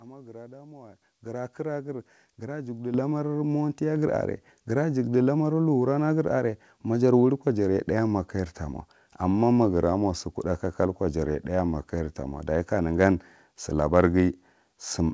amma gira da mowa gira kira gne gira jukdi lanar mowantiya gir are, gira kira giv jukɗi lannar lukuran na gir are, majr wuli ko jarge thayema ka karye ka gar ta mo, amma ma gira mo si kuɗɗa kalkalko jarya thayama kajar ta mo dagi ka negan sir labar ghi sim